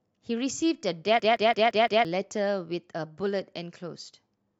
he received a death letter with a bullet enclosed